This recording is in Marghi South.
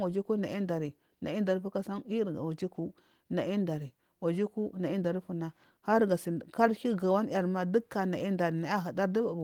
oji kwu iyiri oyirkwu naya induri ufuna har gowan yarima naya intari iju